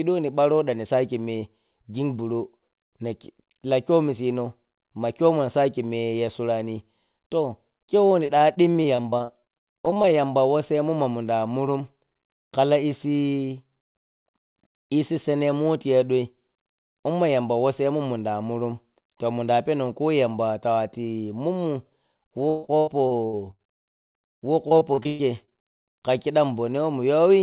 pidi wo ni barrow dan ni saki me ging bur oni la kyomi sino ma komow ni saki meh ya surani to kyeiyi wo ni da dimni yamba imma yamba wassehmun munda mu rum kha la issi issi senehmun wo tiya dohyi imma yammba wassehmun munda murum to munda penon ko yamba ta wattu mun, un wowo kwopow khikkyei kha kidam bonneh wo mun yowyi